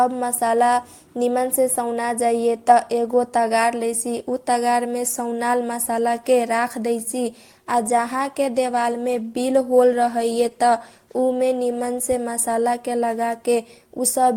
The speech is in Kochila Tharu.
सब मसाला निमनसे सौना जाइए त एगो तगार लैसी उ तगारमे सौनाल मसालाके राख दैसी आ जहाँ के देबालमे बिल होल रहैए त उमे निमनसे मसालाके लगाके उ सबे